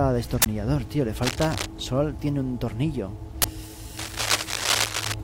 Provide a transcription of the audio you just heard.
destornillador, tío. Le falta. Solo tiene un tornillo.